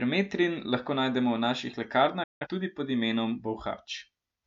Permetrin lahko najdemo v naših lekarnah tudi pod imenom bolhač.